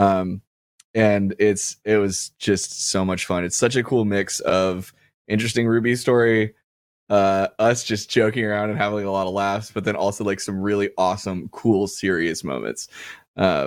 Um, and it's it was just so much fun. It's such a cool mix of interesting RWBY story, uh, us just joking around and having a lot of laughs, but then also like some really awesome, cool, serious moments. Uh,